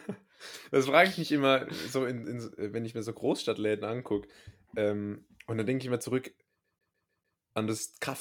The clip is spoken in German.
das frage ich mich immer, so in, in, wenn ich mir so Großstadtläden angucke. Ähm, und dann denke ich mal zurück, an das Kaff,